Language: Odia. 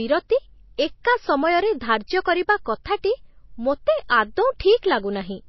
ବିରତି ଏକା ସମୟରେ ଧାର୍ଯ୍ୟ କରିବା କଥାଟି ମୋତେ ଆଦୌ ଠିକ୍ ଲାଗୁନାହିଁ।